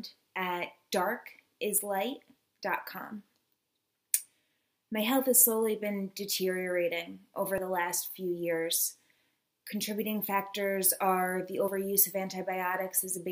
at darkislight.com. My health has slowly been deteriorating over the last few years. Contributing factors are the overuse of antibiotics as a